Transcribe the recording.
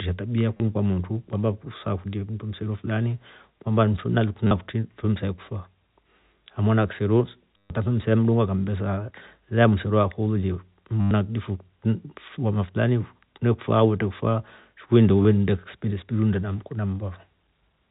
tabia kunukwa motru kwamba usaakulie mndu msero fulani kwamba nkutri na kutri ndo msa ekufaa, na mwana wa kisero tata nife mdua kambesa elae msero akwa ulolye mwana aklifu wamafulani nekufaa au tekufaa shi uinde spidi spidi unnde na mmba.